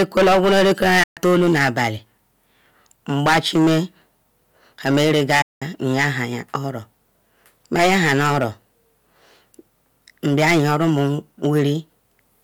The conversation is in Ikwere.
marakula odula elakiri tolu nabali mgbachime n hameraga nyaham oro mayahan oro nu bia yegarumun wiri